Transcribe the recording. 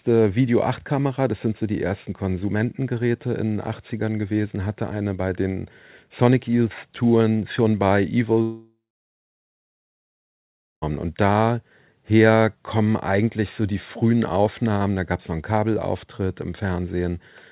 Video-8-Kamera, das sind so die ersten Konsumentengeräte in den 80ern gewesen, hatte eine bei den Sonic Youth-Touren, schon bei Evil und daher kommen eigentlich so die frühen Aufnahmen, da gab es noch einen Kabelauftritt im Fernsehen